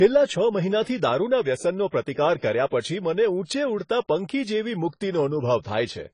છેલ્લા છ મહિનાથી દારૂના વ્યસનનો પ્રતિકાર કર્યા પછી મને ઊંચે ઉડતા પંખી જેવી મુક્તિનો અનુભવ થાય છે.